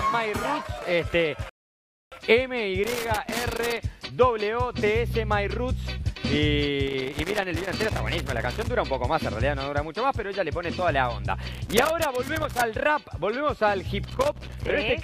My Roots, este, M-Y-R-W-T-S, My Roots. Y, miran el video entero, está buenísimo. La canción dura un poco más, en realidad no dura mucho más, pero ella le pone toda la onda. Y ahora volvemos al rap, volvemos al hip hop, pero en este